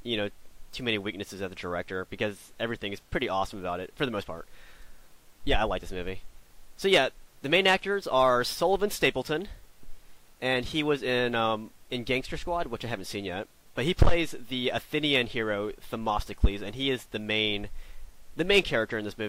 you know, too many weaknesses as a director because everything is pretty awesome about it for the most part. Yeah, I like this movie. So yeah, the main actors are Sullivan Stapleton, and he was in um, in Gangster Squad, which I haven't seen yet. But he plays the Athenian hero Themistocles, and he is the main the main character in this